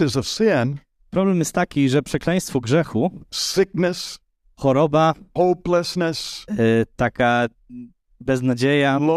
of sin Problem jest taki, że przekleństwo grzechu, sickness, choroba, hopelessness, y, taka beznadzieja,